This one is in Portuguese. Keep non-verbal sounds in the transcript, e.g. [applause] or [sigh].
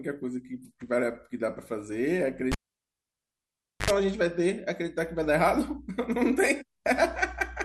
única coisa que, que, vale- que dá para fazer é acreditar. a gente vai ter? Acreditar que vai dar errado? [laughs] Não tem.